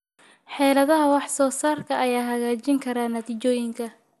Xeeladaha wax soo saarka ayaa hagaajin kara natiijooyinka.